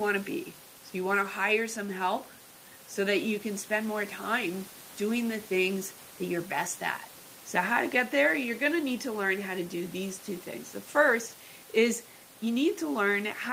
want to be. So you want to hire some help so that you can spend more time doing the things that you're best at. So, how to get there? You're going to need to learn how to do these two things. The first is you need to learn how